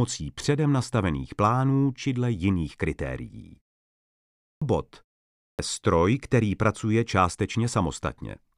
pomocí předem nastavených plánů či dle jiných kritérií. Robot stroj, který pracuje částečně samostatně.